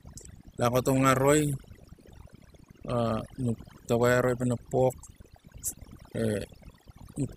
laxotong aroi ah nuk tavai aro pana pox e nuk